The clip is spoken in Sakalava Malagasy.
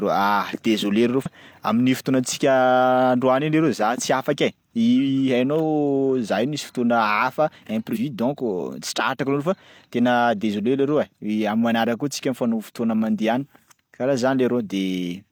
ah! Désolé leroa amin'ny fotoanantsika androany iny leroa za tsy afaka ai, hainao za io misy fotoana hafa imprévu donko tsy tratrako leroa fa tena désolé leroa e am'manaraky koa tsika mifanao fotoana mandeha any, karaha zany leroa de